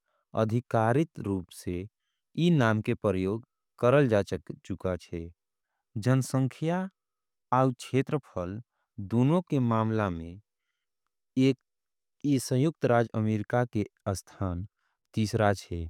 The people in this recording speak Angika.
ए नाम के प्रयोग करल जा चुके थे। जनसंख्या आऊ क्षेत्रफल के मामला में। संयुक्त राज्य अमेरिका के स्थान तीसरा छे।